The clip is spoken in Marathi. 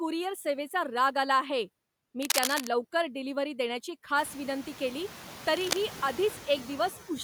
कुरिअर सेवेचा राग आला आहे. मी त्यांना लवकर डिलीव्हरी देण्याची खास विनंती केली तरीही आधीच एक दिवस